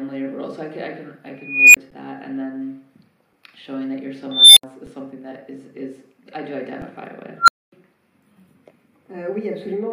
family or role. So I can I can I to that, and then showing that you're someone else is something that is is I do identify with. Euh, oui, absolument.